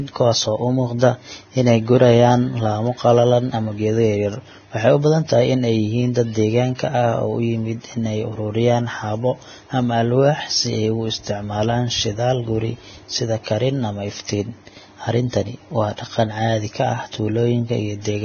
kuwaasoo u muuqda inay gurayaan laamo qalalan ama geedo yaryar. Waxay u badan tahay in ay yihiin dad deegaanka ah oo u yimid in ay uruuriyaan xaabo ama alwaax si ay ugu isticmaalaan shidaal guri sida karin ama iftiin. Arrintani waa dhaqan caadi ka ah tuulooyinka iyo